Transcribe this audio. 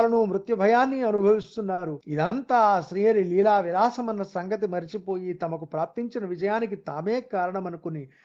మృత్యు భయాన్ని అనుభవిస్తున్నారు ఇదంతా ఆ శ్రీహరి లీలా విలాసమన్న సంగతి మరిచిపోయి తమకు ప్రాప్తించిన విజయానికి తామే కారణమనుకుని